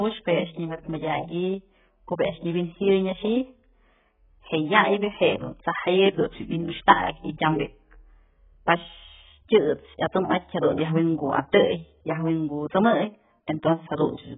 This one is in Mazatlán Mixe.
jue a'ax nyëmëd mëdyakyë ko'o bi'i a'ax nyëwyn jëyënyaxi'i je'e yaybë jedun t'saj jëyëbyë dunt's bi'i wi'in ëxtakyë y tyam bi'i pax tyët's at'sëmatyë jadun jëj wi'inkuwa'atëy yaj wi'in kut'sëmëy entonces jadun ëch